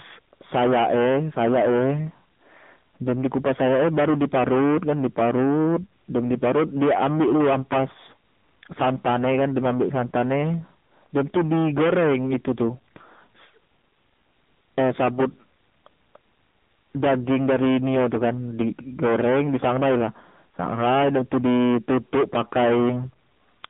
sayak e sayak e dem dikupas sayake baru diparut kan diparot dem diparot diambek dulu ampas santan e kan diambek santan e dem tu digoreng tu itu tu e sabot dageng dari nio tu kan di goreng di sangrai la sangrai dem tu di totok pakai